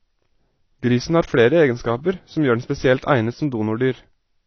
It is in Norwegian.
Grisen har flere egenskaper som gjør den spesielt egnet som donordyr.